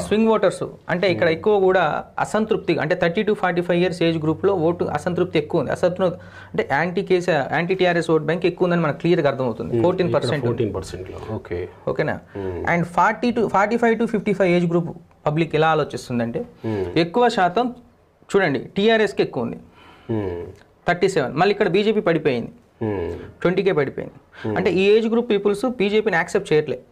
swing voters అంటే ఇక్కడ ఎక్కువ కూడా అసంతృప్తి అంటే thirty to forty five years age group లో ఓటు అసంతృప్తి ఎక్కువ ఉంది అసంతృప్తి అంటే anti case anti TRS vote bank ఎక్కువ ఉందని మనకు క్లియర్గా అర్థమవుతుంది fourteen percent fourteen percent okay ఓకేనా and forty to forty five to fifty five age group public ఎలా ఆలోచిస్తుందంటే ఎక్కువ శాతం చూడండి కి ఎక్కువ ఉంది థర్టీ సెవెన్ మళ్ళీ ఇక్కడ బీజేపీ పడిపోయింది ట్వంటీకే పడిపోయింది అంటే ఈ ఏజ్ గ్రూప్ పీపుల్స్ బీజేపీని యాక్సెప్ట్ చేయట్లే